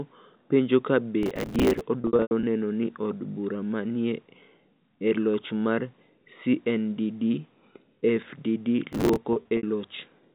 penjo ka be adier odwaro neno ni od bura ma ni e locho mar CNDD-FDD lwok e loch.